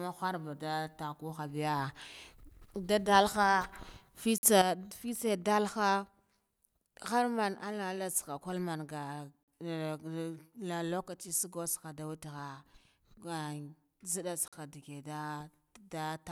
nkwar baga tahuta biya nda dulba fitsa fitse ndalha har man allah allah manga tsaha kulmanga ng ng lokaci ngoh tsaha duh, wetegha nga nzidda tsaha degedah dah